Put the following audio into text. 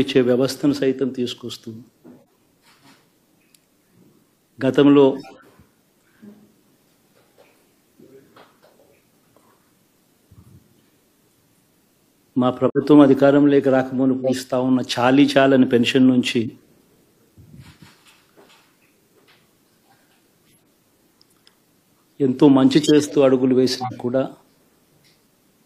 వ్యవస్థను సైతం తీసుకొస్తూ గతంలో మా ప్రభుత్వం అధికారంలోకి రాకమునుపు ఇస్తూ ఉన్న చాలీ చాలని పెన్షన్ నుంచి ఎంతో మంచి చేస్తూ అడుగులు వేసినా కూడా